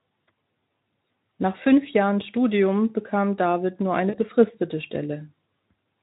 Nach fünf Jahren Studium bekam David nur eine befristete Stelle.